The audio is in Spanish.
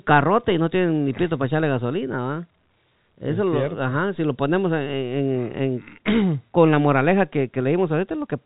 carrote y no tienen ni pito para echarle gasolina, va. Eso es lo, ajá, si lo ponemos en, con la moraleja que, leímos ahorita, es lo que